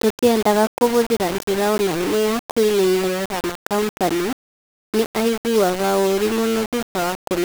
Tũtiendaga kũhũthĩra njĩra o na ĩmwe ya kwĩmenyerera na Kompany nĩ aaiguaga ũũru mũno thutha wa